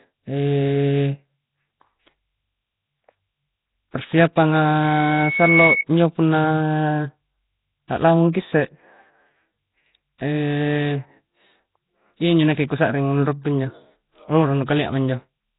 persiapanga sallo injo punna la'lamung ki isse iyanjo kusa'ring menuru'ku injo rannu kalia ma injo.